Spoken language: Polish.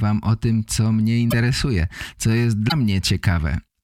Wam o tym, co mnie interesuje, co jest dla mnie ciekawe,